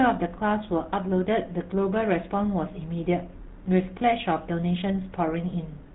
of the class were uploaded the global response was immediate with pledges of donations pouring in